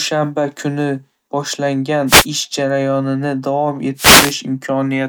dushanba kuni boshlangan ish jarayonini davom ettirish